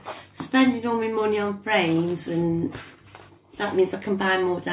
spending all my money on frames and that means I can buy more